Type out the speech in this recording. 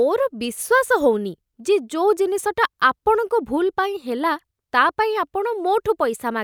ମୋର ବିଶ୍ୱାସ ହଉନି ଯେ ଯୋଉ ଜିନିଷଟା ଆପଣଙ୍କ ଭୁଲ୍ ପାଇଁ ହେଲା, ତା'ପାଇଁ ଆପଣ ମୋ'ଠୁ ପଇସା